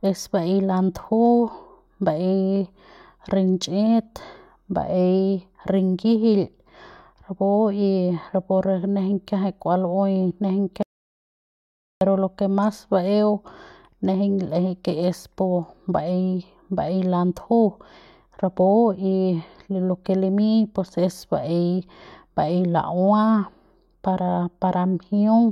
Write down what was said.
es baei landju baei rinch'it baei ringijil rapu y rapu re nejeiñ kiajai kua lu'ui nejeiñ kiajai pero lo ke mas baeo nejeiñ l'ejei ke ke es pu baei baei landju rapu y y lo ke limiñ pues es baei baei la'uan para para mjiung